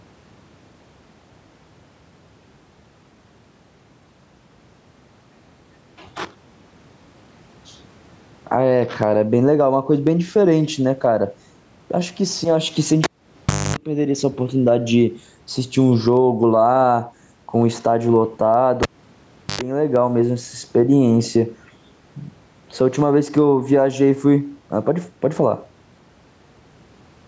Ah, É, cara, é bem legal, é uma coisa bem diferente, né, cara? Acho que sim, acho que se a gente perderia essa oportunidade de assistir um jogo lá, com o estádio lotado. bem legal mesmo essa experiência. Essa última vez que eu viajei fui. Ah, pode, pode falar.